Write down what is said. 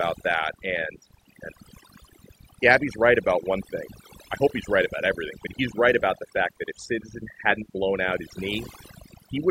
about that. And and Gabby's right about one thing. I hope he's right about everything, but he's right about the fact that if Citizen hadn't blown out his knee, he would